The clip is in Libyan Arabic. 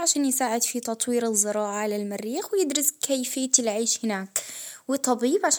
يرفه علينا وصديق مقرب بيش منحسش